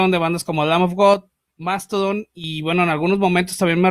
de bandas como Lamb of God, Mastodon y bueno, en algunos momentos también me